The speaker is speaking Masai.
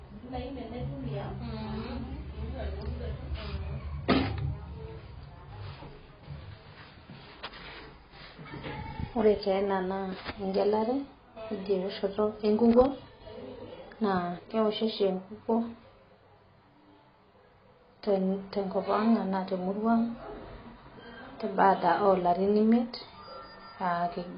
ore taa ena naa egelare eoshoto enkukuo, keoshi oshi enkuokuo temurua ang'.te baada oolarin imiet,